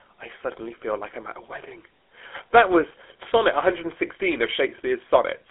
I suddenly feel like I'm at a wedding. That was Sonnet 116 of Shakespeare's Sonnets.